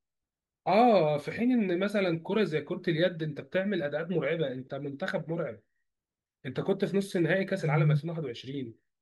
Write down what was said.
اه في حين ان مثلا كرة زي كرة اليد انت بتعمل اداءات مرعبة انت منتخب مرعب انت كنت في نص نهائي كأس العالم 2021